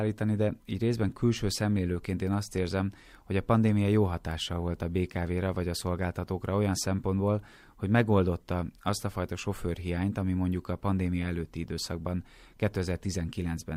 állítani, de így részben külső szemlélőként én azt érzem, hogy a pandémia jó hatással volt a bkv ra vagy a szolgáltatókra olyan szempontból, hogy megoldotta azt a fajta sofőrhiányt, ami mondjuk a pandémia előtti időszakban 2019-ben